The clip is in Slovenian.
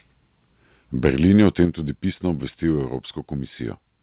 Berlin je o tem tudi pisno obvestil Evropsko komisijo.